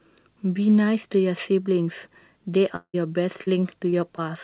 be nice to your siblings they're your best link to your past